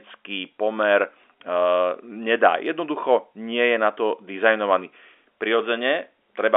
pomer e, nedá. Jednoducho nie je na to dizajnovaný. Prirodzene treba